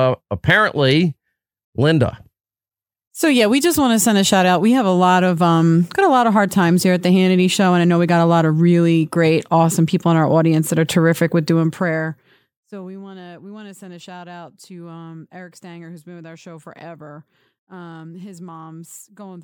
apparently, Linda, so yeah, we just want to send a shout out. We have a lot of um got a lot of hard times here at the Hannity show and I know we got a lot of really great awesome people in our audience that are terrific with doing prayer. So we want to we want to send a shout out to um, Eric Stanger who's been with our show forever. Um, his mom's going